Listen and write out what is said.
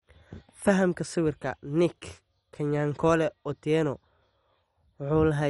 Fahamka sawirka, Nick 'Kanyankole" Otieno wuxuu la